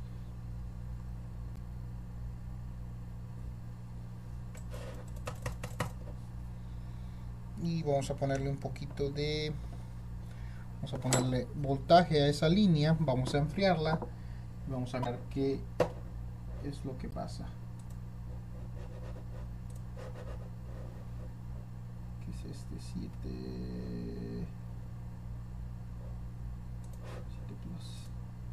Y vamos a ponerle un poquito de... Vamos a ponerle voltaje a esa línea. Vamos a enfriarla. Vamos a mirar qué es lo que pasa. este 7 7 plus